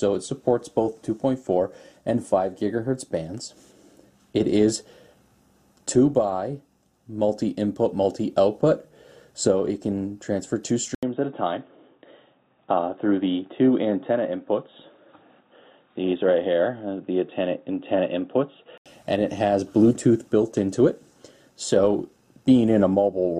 so it supports both 2.4 and 5 gigahertz bands. It is 2 by multi input, multi output, so it can transfer two streams at a time uh, through the two antenna inputs. These right here, uh, the antenna, antenna inputs, and it has Bluetooth built into it. So being in a mobile